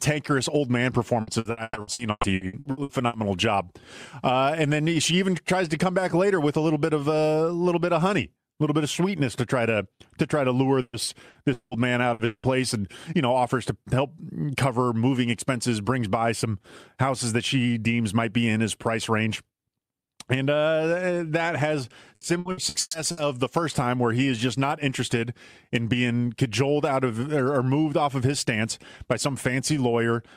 cantankerous old man performances that i've ever seen on tv really phenomenal job uh, and then she even tries to come back later with a little bit of a uh, little bit of honey little bit of sweetness to try to to try to lure this this man out of place and you know offers to help cover moving expenses brings by some houses that she deems might be in his price range and uh, that has similar success of the first time where he is just not interested in being cajoled out of or, moved off of his stance by some fancy lawyer